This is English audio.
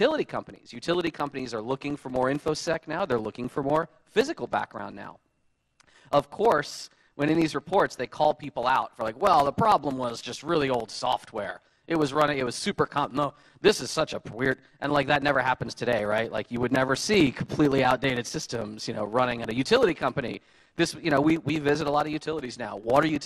utility companies. Utility companies are looking for more InfoSec now. They're looking for more physical background now. Of course, when in these reports, they call people out for like, well, the problem was just really old software. It was running, it was super comp. No, this is such a weird, and like that never happens today, right? Like you would never see completely outdated systems, you know, running at a utility company. This, you know, we, we visit a lot of utilities now, water